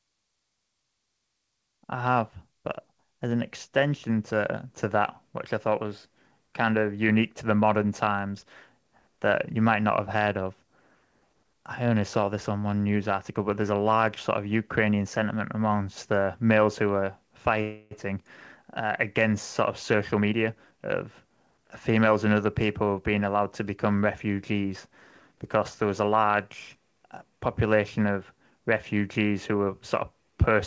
I have. But as an extension to to that, which I thought was kind of unique to the modern times that you might not have heard of, I only saw this on one news article, but there's a large sort of Ukrainian sentiment amongst the males who are fighting uh, against sort of social media of females and other people being allowed to become refugees because there was a large population of refugees who were sort of